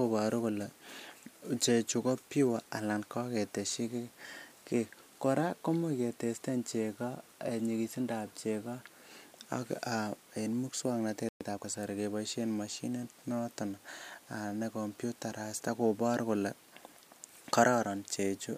koboru kole chechu ko pure anan kogetesyi kiy. Kora komoe ketesten nyigisindab chego ak en muswaknatet ab kasari keboishen moshinit noton ne computerised ak kobor kole kororon chechu